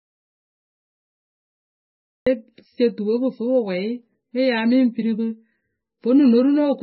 lée sie tuwe pǝ fǝ pǝ pwɛyɩ. Mǝ ŋ ya mǝ ŋ piri pǝ Vonu ŋ́ no ru ŋ́ noh ko